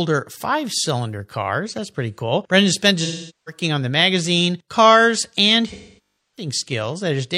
older five cylinder cars. That's pretty cool. Brendan spends his working on the magazine, cars, and skills at his day